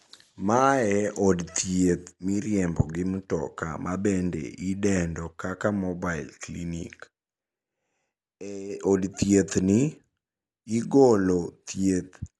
Mae od thieth miriembo gi mtoka ma bende idenndo kaka mobile clinic. E od thieth ni igolo thieth